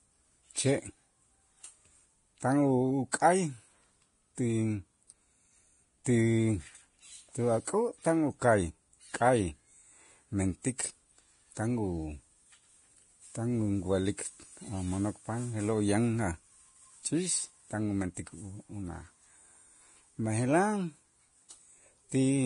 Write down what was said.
che' tan u- uk'ay ti ti tu ak'ä' tan uk'ay k'ay mentik tan u tan uwa'lik a' mo'nok paal je'lo' yan a' chix tan umentik unaj, b'aje'laj ti